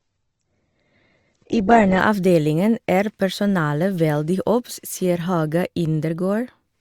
I barneavdelingen er personalet veldig obs, sier Haga Indergaard.